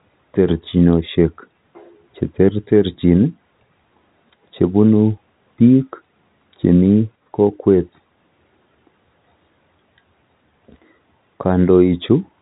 chertirchinoshek cheterterchin chebunu bik Chemi kokwet kandoichu